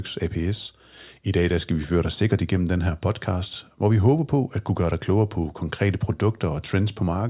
APS. I dag der skal vi føre dig sikkert igennem den her podcast, hvor vi håber på at kunne gøre dig klogere på konkrete produkter og trends på markedet